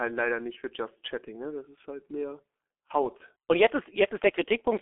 halt leider nicht für Just Chatting, ne? Das ist halt mehr Haut. Und jetzt ist, jetzt ist der Kritikpunkt